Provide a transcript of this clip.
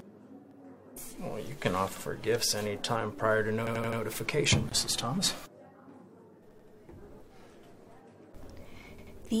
Well, you can offer gifts any time prior to notification, Mrs. Thomas. These